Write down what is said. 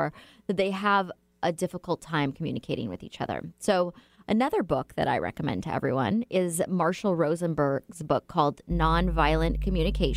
that they have a difficult time communicating with each other. So, another book that I recommend to everyone is Marshall Rosenberg's book called Nonviolent Communication.